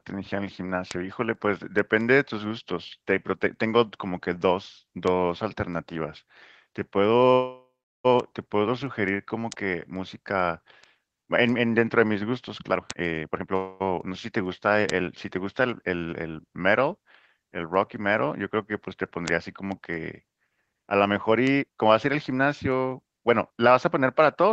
darte energía en el gimnasio. Híjole, pues depende de tus gustos. Te, pero te- tengo como que dos, dos alternativas. Te puedo, te puedo sugerir como que música en, en- dentro de mis gustos, claro. Eh, por ejemplo, no sé si te gusta el, si te gusta el, el, el metal, el rock y metal, yo creo que pues te pondría así como que a lo mejor y como vas a ir al gimnasio, bueno, ¿la vas a poner para todos o para